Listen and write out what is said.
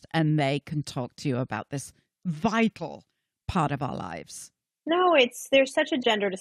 and they can talk to you about this vital part of our lives. No, it's there's such a gender